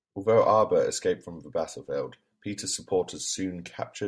Although Aba escaped from the battlefield, Peter's supporters soon captured